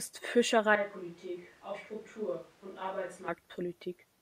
ist Fischereipolitik auch Struktur- und Arbeitsmarktpolitik.